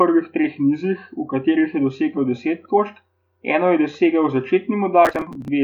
prvih treh nizih, v katerih je dosegel deset točk, eno je dosegel s začetnim udarcem, dve